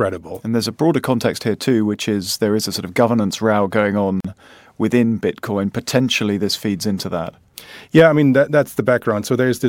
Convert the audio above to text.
credible. And there's a broader context here too, which is there is a sort of governance row going on within Bitcoin. Potentially, this feeds into that. Yeah, I mean that, that's the background. So there's this